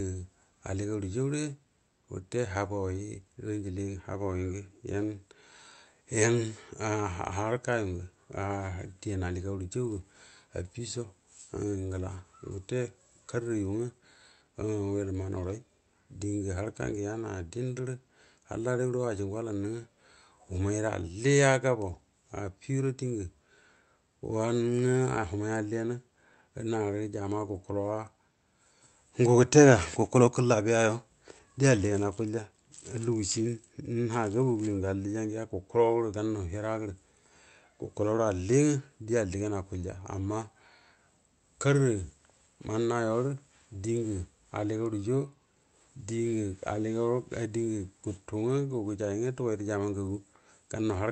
wute habawai ugili habawai ngə yan harka ngədiyan aligau rə jangə affiso um ngəla wute karrə yurai rga wayalə mananrai dinga harka nga yana didərə hallarə do ajingə valannə nga hamairə alliya gabau affide dingə wanga wamai affiana narə jama gukulawa ngu gətega gukulau kəllabiyayo di alliganma akulya lugashi na gabogu yu ngu allija nya gukulan du gannan hiradə gukudaurə alluga di alligan akulya amma karrə mwunayo digə digamma ding kutu nga gu gəja nga dugaru jama ngagu gannan